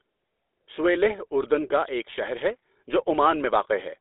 Suwaylih اردن کا ایک شہر ہے جو عمان میں واقع ہے۔